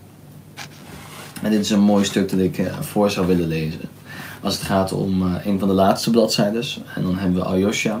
En dit is een mooi stuk dat ik uh, voor zou willen lezen als het gaat om eh, een van de laatste bladzijdes. En dan hebben we Ayosha,